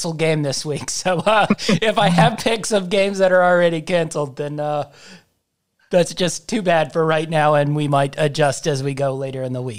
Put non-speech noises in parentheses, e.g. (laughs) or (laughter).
game this week. (laughs) So uh, if I have picks of games that are already canceled, then uh, that's just too bad for right now, and we might adjust as we go later in the week.